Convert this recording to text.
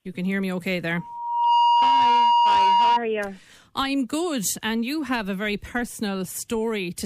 You can hear me okay there. Hi, hi, how are you? I'm good, and you have a very personal story to